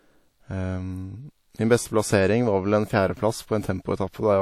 Min beste plassering var vel en fjerdeplass på en tempoetappe da